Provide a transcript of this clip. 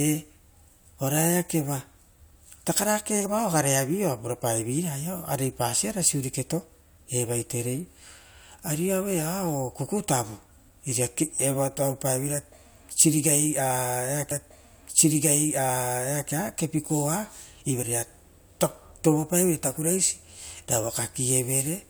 ora eakeva takarake vao garea vi oa purapaeveira eira aio arei pasia ora siuriketo evaiterei ari auvao o kuku tavu iria evo a koupao veira sirigaia rera tovo paeveira takuraisi ravoava kakievere